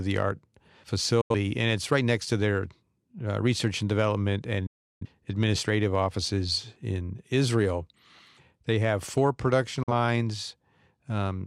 of the art facility, and it's right next to their uh, research and development and administrative offices in Israel. They have four production lines, um,